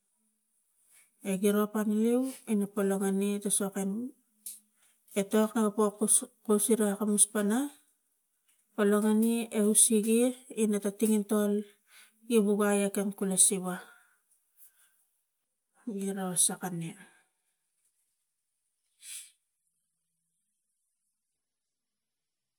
e giro pana leu eno pologone ta sok emuk etok a pa kus sira akamus pana pologane e usege ina ta tanginto givukai etong kula siva giro sakania.